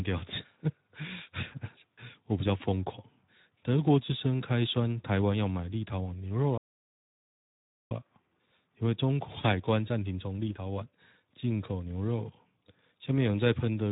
吊子。我比较疯狂。德国之声开酸，台湾要买立陶宛牛肉了，因为中国海关暂停从立陶宛进口牛肉。下面有人在喷德